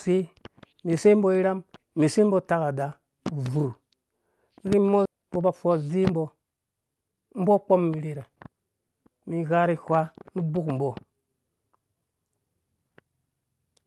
mesuwe mbɔ utakada ubvurh mum mesuwe mbɔ ba fudze mbɔ mbɔ kpɔm umum irhirhɛ mi gha rhi wha ru ubok mbɔ